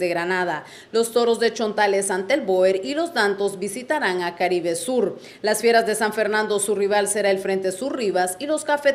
de Granada, los toros de Chontales ante el Boer y los Dantos visitarán a Caribe Sur. Las fieras de San Fernando Sur rival será el Frente Sur Rivas y los Cafeteros